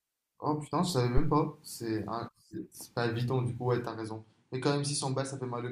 Oh putain, je savais même pas. C'est hein, c'est c'est pas évident, du coup, ouais, t'as raison. Mais quand même, si s'en bat, ça fait mal au